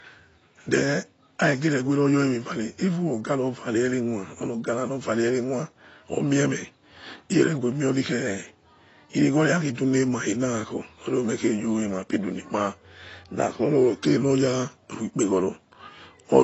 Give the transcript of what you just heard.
then areghere weroyawe wedare even ogara ovare erenwa ogara novare erenwo omieme igumieori khe irighori akhedunema enakho oriemekhayo o ematidunemanakhor oyokhiro kerenora borrow ikpego ro